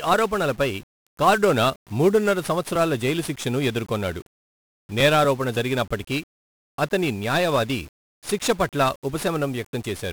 ఆరోపణలపై కార్డోనా మూడున్నర సంవత్సరాల జైలు శిక్షను ఎదుర్కొన్నాడు, నేరారోపణ జరిగినప్పటికీ, అతని న్యాయవాది శిక్ష పట్ల ఉపశమనం వ్యక్తం చేశారు.